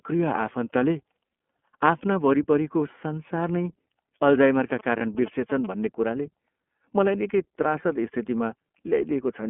सक्रिय आफन्तले आफ्ना वरिपरिको संसार नै अलजाइमरका कारण बिर्सेछन् भन्ने कुराले मलाई निकै त्रासद स्थितिमा ल्याइदिएको छ